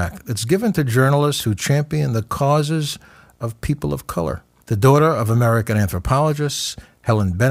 It's given to journalists who champion the causes of people of color. The daughter of American anthropologists, Helen